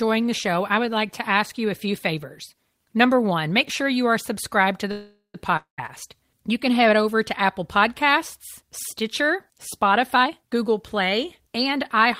enjoying the show, I would like to ask you a few favors. Number one, make sure you are subscribed to the podcast. You can head over to Apple Podcasts, Stitcher, Spotify, Google Play, and